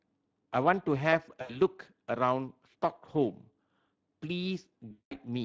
I want to have look around Stockholm please me